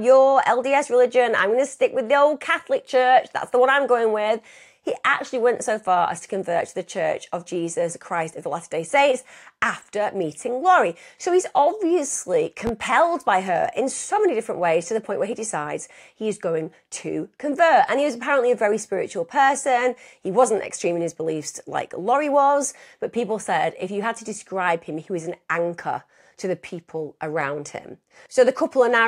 your LDS religion, I'm going to stick with the old Catholic Church, that's the one I'm going with. He actually went so far as to convert to the Church of Jesus Christ of the Latter day Saints after meeting Lori. So he's obviously compelled by her in so many different ways to the point where he decides he is going to convert. And he was apparently a very spiritual person. He wasn't extreme in his beliefs like Lori was, but people said if you had to describe him, he was an anchor to the people around him. So the couple are now